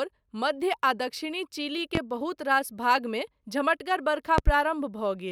मध्य आ दक्षिणी चिली के बहुत रास भागमे झमटगर बरखा प्रारम्भ भऽ गेल।